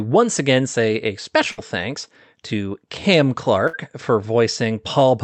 once again say a special thanks to Cam Clark for voicing Paul